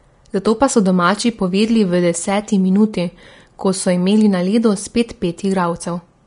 Zato pa so domači povedli v deseti minuti, ko so imeli na ledu spet pet igralcev.